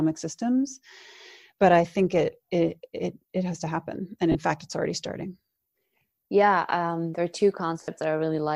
systems. But I think it it it, it has to happen, and in fact, it's already starting. Yeah, um, there are two concepts that I really